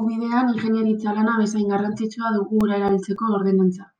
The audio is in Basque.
ubidean ingeniaritza lana bezain garrantzitsua dugu ura erabiltzeko ordenantza.